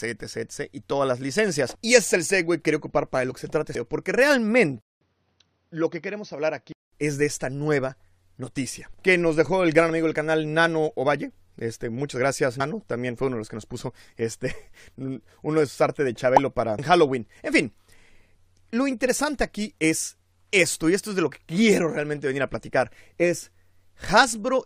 etc, etc, y todas las licencias. Y ese es el segue que quiero ocupar para lo que se trata video, porque realmente lo que queremos hablar aquí es de esta nueva noticia que nos dejó el gran amigo del canal Nano Ovalle. Este, muchas gracias, Nano. También fue uno de los que nos puso este, uno de sus artes de Chabelo para Halloween. En fin, lo interesante aquí es esto, y esto es de lo que quiero realmente venir a platicar, es Hasbro